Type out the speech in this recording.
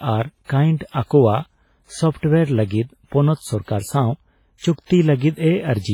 ᱟᱨ kind ᱟᱠᱚᱣᱟᱜ software ᱞᱟᱹᱜᱤᱫ ᱯᱚᱱᱚᱛ ᱥᱚᱨᱠᱟᱨ ᱥᱟᱣ ᱪᱩᱠᱛᱤ ᱞᱟᱹᱜᱤᱫ ᱮ ᱟᱹᱨᱡᱤᱭᱟ